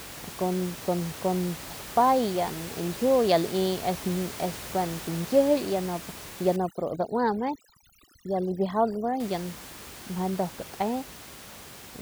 Abudat